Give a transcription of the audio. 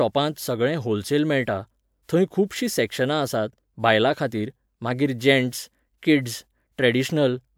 शॉपांत सगळें होलसेल मेळटा, थंय खुबशीं सॅक्शनां आसात, बायलां खातीर, मागीर जॅन्टस, किड्स, ट्रॅडिशनल,